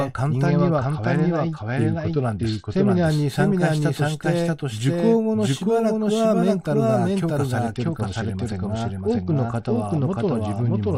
人間は簡単には変えれないっていうことなんです。セミナーに参加したとして、受講後のしばらくはメンタルが強化されているかもしれませんが、多くの方は元の自分に戻